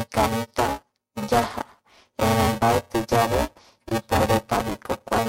ikavita yaja. Erei mbaetiyave ipueretako kua